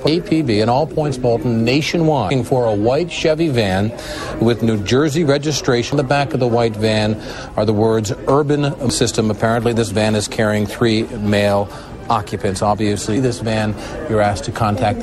put APB, an all points bulletin nationwide. looking for a white Chevy van with New Jersey registration, on the back of the white van are the words Urban System. Apparently, this van is carrying three male occupants. Obviously, this van, you're asked to contact